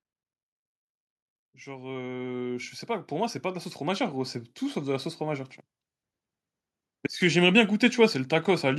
genre, euh, je sais pas, pour moi, c'est pas de la sauce fromagère, gros. C'est tout sauf de la sauce fromagère, tu vois. Et Ce que j'aimerais bien goûter, tu vois, c'est le tacos à